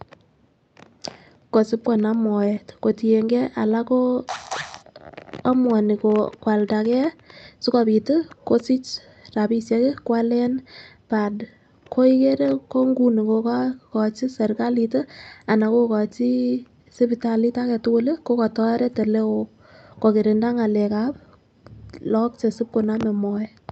kosib konam moet kotiyengee alak koo omuoni kwaldagee sikopit kosich rabishek kii kwalen bard ko ikere ko nguni ko kokikochi sirkalit tii anan kokochi sipitalit agetukul lii ko kotoret oleo ko kirinda ngalekab lok chesib konome moet.